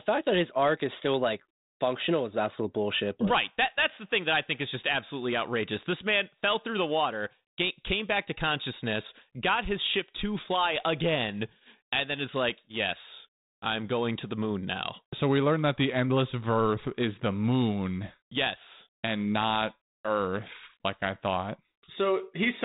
fact that his arc is still like functional is absolute bullshit. But... Right. That that's the thing that I think is just absolutely outrageous. This man fell through the water, ga- came back to consciousness, got his ship to fly again, and then is like, "Yes, I'm going to the moon now." So we learn that the endless Verth is the moon. Yes and not earth like I thought. So he